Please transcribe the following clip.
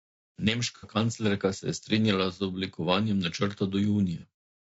Nemška kanclerka se je strinjala z oblikovanjem načrta do junija.